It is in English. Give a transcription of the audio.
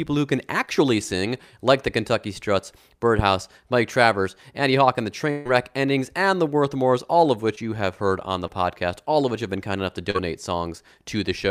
people who can actually sing, like the Kentucky Struts, Birdhouse, Mike Travers, Andy Hawk and the Trainwreck endings, and the Worth all of which you have heard on the podcast, all of which have been kind enough to donate songs to the show,